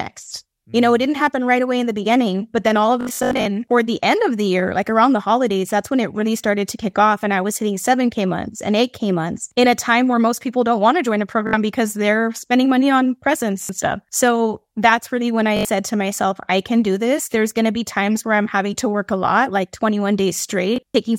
next. You know, mm-hmm. it didn't happen right away in the beginning, but then all of a sudden, toward the end of the year, like around the holidays, that's when it really started to kick off. And I was hitting 7K months and 8K months in a time where most people don't want to join a program because they're spending money on presents and stuff. So that's really when I said to myself, I can do this. There's going to be times where I'm having to work a lot, like 21 days straight, taking